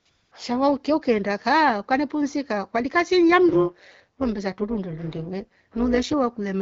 sha va ukya ukeenda kaa ukanepimsika kwani kasii ni ya mndu we mbesa truruunde ruunde we niuleshi wakulema